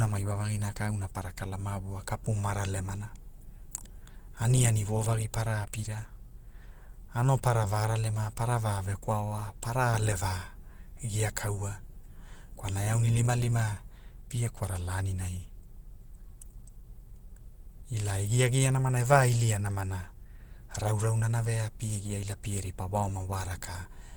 nama iwavagina ka auna para kala mavua kapu ma ralemana, aniani vovagi para apira, ano para va ralema para va ve kwaua, para aleva, giakaua, kwalna e aunilimalima pie kwara lanilani, ila ai giagia namana e va ilia namana, raurau na veapie gia ila ripa wa oma wa raka